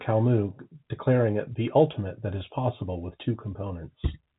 Kalmus declaring it the ultimate that is possible with two components.